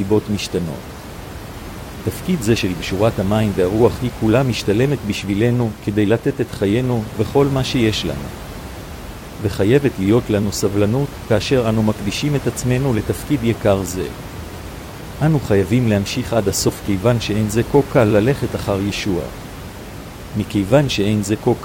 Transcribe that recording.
נסיבות משתנות. תפקיד זה של בשורת המים והרוח היא כולה משתלמת בשבילנו כדי לתת את חיינו וכל מה שיש לנו. וחייבת להיות לנו סבלנות כאשר אנו מקדישים את עצמנו לתפקיד יקר זה. אנו חייבים להמשיך עד הסוף כיוון שאין זה כה קל ללכת אחר ישוע. מכיוון שאין זה כה